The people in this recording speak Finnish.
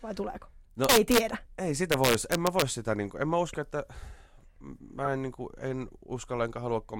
Vai tuleeko? No, ei tiedä. Ei sitä voisi. En mä vois sitä, niin kuin, en mä usko, että mä en, niin kuin, en uskalla enkä halua